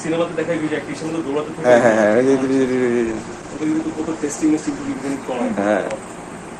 হ্যাঁ